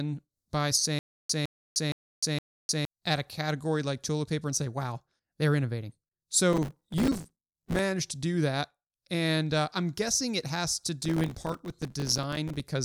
by saying at a category like toilet paper and say, wow, they're innovating. So you've managed to do that. And uh, I'm guessing it has to do in part with the design because,